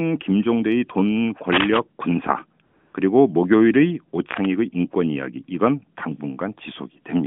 김종대의 돈 권력 군사 그리고 목요일의 오창익의 인권 이야기 이건 당분간 지속이 됩니다.